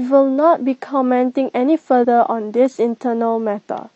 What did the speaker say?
we will not be commenting any further on this internal matter